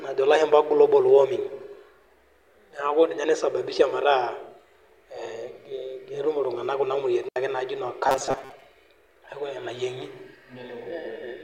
ilashumpa global warming neeku ninye nai sababisha metaa ketu ake iltung'anak kuna moyiaritin naajii noo cancer ina nayieng'i